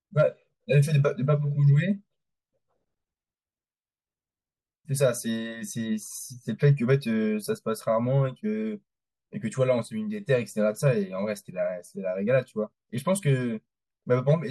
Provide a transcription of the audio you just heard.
bah le fait de pas, de pas beaucoup jouer, C'est ça, c'est c'est- c'est- c'est le fait que en fait, euh, ça se passe rarement et que, et que tu vois, là, on s'est mis une des terres, et cetera De ça, et en vrai, c'était la, c'était la régalade, tu vois. Et je pense que, bah, par exemple,